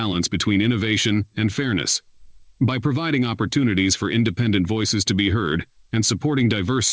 balance between innovation and fairness. By providing opportunities for independent voices to be heard and supporting diverse